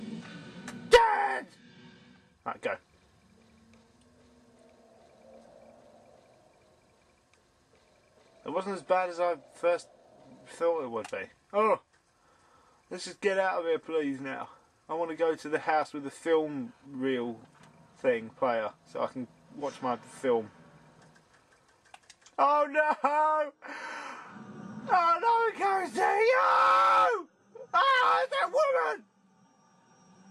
Dead! Right, go. It wasn't as bad as I first thought it would be. Oh! Let's just get out of here, please, now. I want to go to the house with the film reel thing, player, so I can watch my film. Oh no! Oh no, it goes see you! Ah, oh, that woman!